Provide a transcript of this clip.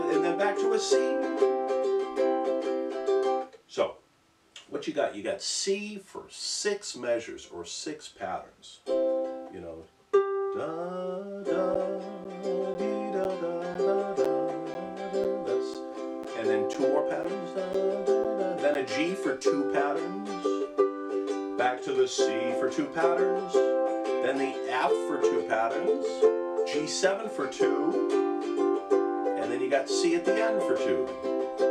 and then back to a C. So, what you got? You got C for six measures or six patterns. You know, da, da, da, da, da, da, and then two more patterns, then a G for two patterns. The a C for two patterns, then the F for two patterns, G7 for two, and then you got C at the end for two.